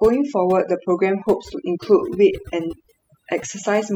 going forward the programme hopes to include weight and exercise